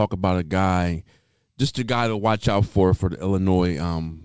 talk about a guy, just a guy to watch out for for the Illinois um,